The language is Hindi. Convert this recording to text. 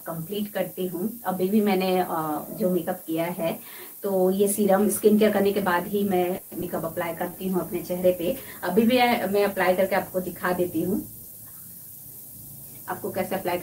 कंप्लीट करती हूँ अभी भी मैंने जो मेकअप किया है तो ये सीरम स्किन केयर करने के बाद ही मैं मेकअप अप्लाई करती हूँ अपने चेहरे पे अभी भी मैं अप्लाई करके आपको दिखा देती हूँ आपको कैसे अप्लाई